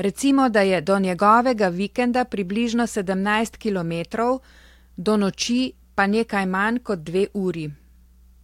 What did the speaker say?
Recimo da je do njegovega vikenda približno sedemnajst kilometrov, do noči pa nekaj manj kot dve uri.